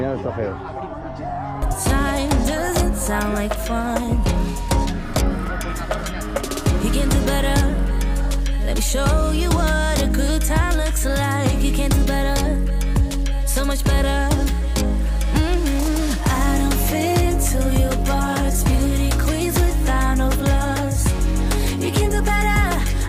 mira los trofeos. Time doesn't sound like fun. You can do better.